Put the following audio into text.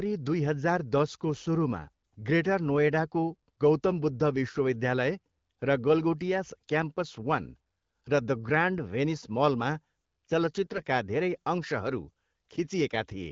दुई हजार दसको सुरुमा, ग्रेटर नोएडाको गौतम बुद्ध विश्वविद्यालय र गलगोटियास क्याम्पस वन र द ग्रान्ड भेनिस मलमा चलचित्रका धेरै अंशहरू खिचिएका थिए।